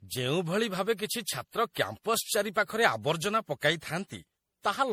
ଯେଉଁଭଳି ଭାବେ କିଛି ଛାତ୍ର କ୍ୟାମ୍ପସ ଚାରିପାଖରେ ଆବର୍ଜନା ପକାଇ ଥାଆନ୍ତି, ତାହା